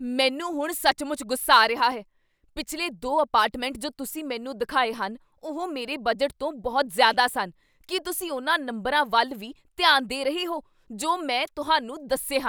ਮੈਨੂੰ ਹੁਣ ਸੱਚਮੁੱਚ ਗੁੱਸਾ ਆ ਰਿਹਾ ਹੈ। ਪਿਛਲੇ ਦੋ ਅਪਾਰਟਮੈਂਟ ਜੋ ਤੁਸੀਂ ਮੈਨੂੰ ਦਿਖਾਏ ਹਨ ਉਹ ਮੇਰੇ ਬਜਟ ਤੋਂ ਬਹੁਤ ਜ਼ਿਆਦਾ ਸਨ। ਕੀ ਤੁਸੀਂ ਉਨ੍ਹਾਂ ਨੰਬਰਾਂ ਵੱਲ ਵੀ ਧਿਆਨ ਦੇ ਰਹੇ ਹੋ ਜੋ ਮੈਂ ਤੁਹਾਨੂੰ ਦੱਸੇ ਹਨ?